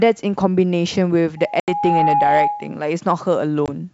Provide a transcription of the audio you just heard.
that's in combination with the editing and the directing like it's not her alone